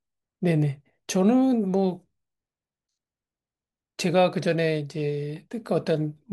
네네. 저는 뭐, 제가 그 전에 이제 그 어떤